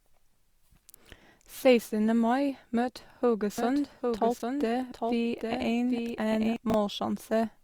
16. mai mot Haugesund talte vi 1 - én - målsjanse.